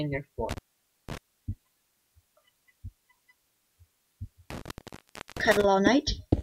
in your fort. All Night.